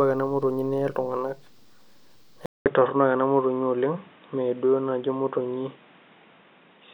ena motonyi neye iltung'anak, neeku aitorrono ena motonyi oleng, meduo nai emotonyi